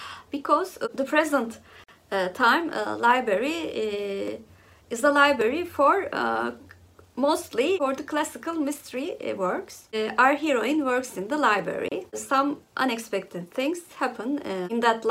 because the present uh, time uh, library uh, is a library for uh, mostly for the classical mystery uh, works. our heroine works in the library. Some unexpected things happen in that